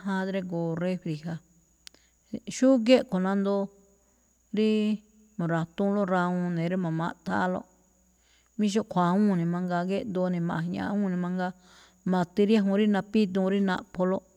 drégoo refri ja. Xúgíí eꞌkho̱ nandoo rí mu̱ra̱tuunló rawuun ne̱ rí ma̱ꞌmátháálóꞌ. Mí xúꞌkho̱ awúun ne̱ mangaa guéꞌdoo ne̱, ma̱jña̱ꞌ awúun ne̱ mangaa, ma̱ti riáajuun rí napíduun rí naꞌpholóꞌ.